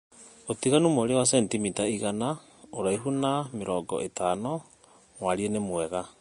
ũtaganũ mwarĩĩ wa sentĩmĩta ĩgana ũraĩhũ na mĩrongo ĩtano warĩĩ nĩ mwega